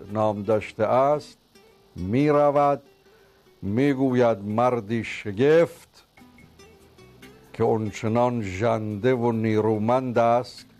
نام داشته است میرود میگوید مردی شگفت که اونچنان ژنده و نیرومند است